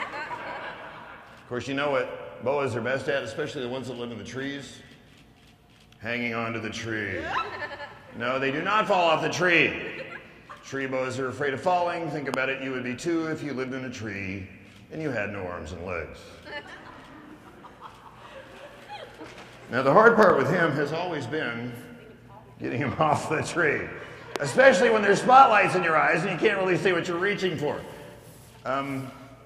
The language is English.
of course, you know what boas are best at, especially the ones that live in the trees? Hanging onto the tree. No, they do not fall off the tree. Tree boas are afraid of falling. Think about it, you would be too if you lived in a tree and you had no arms and legs. Now, the hard part with him has always been getting him off the tree especially when there's spotlights in your eyes and you can't really see what you're reaching for. Um,